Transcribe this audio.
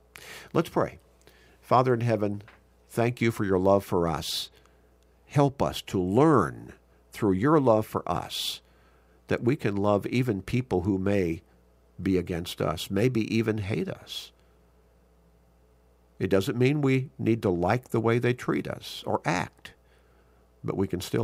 Let's pray. Father in heaven, thank you for your love for us. Help us to learn through your love for us that we can love even people who may be against us, maybe even hate us. It doesn't mean we need to like the way they treat us or act, but we can still